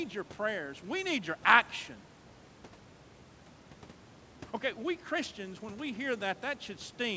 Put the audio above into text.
your prayers, we need your action. Okay, we Christians, when we hear that, that should sting